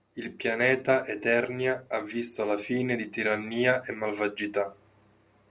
Il Pianeta Eternia ha visto la fine di tirannia e malvagità.